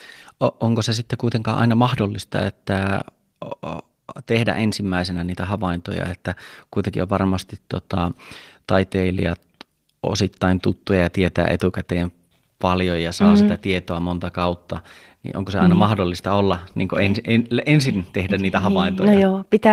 O- onko se sitten kuitenkaan aina mahdollista, että tehdä ensimmäisenä niitä havaintoja, että kuitenkin on varmasti tota, taiteilijat osittain tuttuja ja tietää etukäteen paljon ja saa mm-hmm. sitä tietoa monta kautta, niin onko se aina niin. mahdollista olla niin en, en, ensin tehdä niitä niin, no havaintoja? No joo, pitää